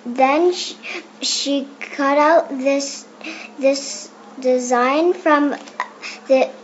then she, she cut out this this design from the